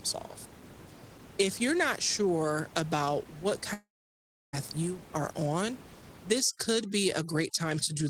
solve. If you're not sure about what kind path you are on, this could be a great time to do the